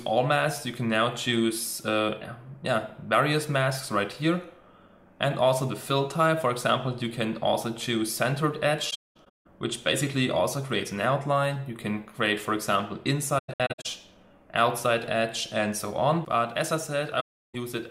all masks, you can now choose uh, yeah, various masks right here. And also the fill type, for example, you can also choose centered edge, which basically also creates an outline. You can create, for example, inside edge, outside edge and so on. But as I said, I use it